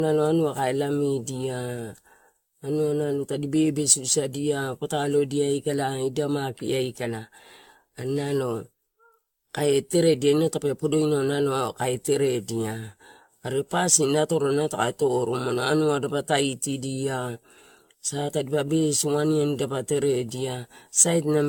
anua kae lamidia, anua tadi bebesu sadia ia patalodia aikala. Ida maki aikala are nalo kae teredia, inau tape podoinau kae teredia. Are pasin atorola taka toru umano anua dapa taitidia, sa tadipa besu aniani dapa teredia, sait